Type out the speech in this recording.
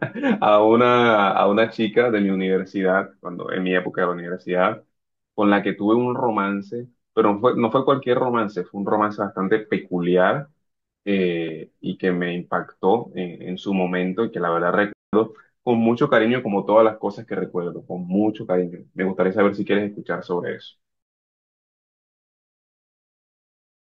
a una, a una chica de mi universidad, cuando en mi época de la universidad, con la que tuve un romance, pero no fue, no fue cualquier romance, fue un romance bastante peculiar eh, y que me impactó en, en su momento y que la verdad recuerdo con mucho cariño, como todas las cosas que recuerdo, con mucho cariño. Me gustaría saber si quieres escuchar sobre eso.